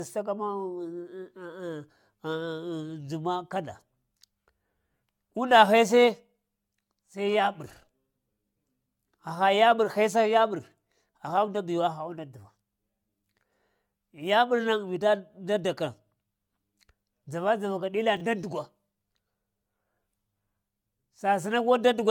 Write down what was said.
dzasta ka ma dzəv ma kada, unnda hesee, sai yaɓər, haha yaɓər hesa yaɓar; haha unda biwa haha unnda dəva, yabərna vita dadaka, dzava-dzaka ɗila nda-ndadgwa, səsənakwa nda-ndugwa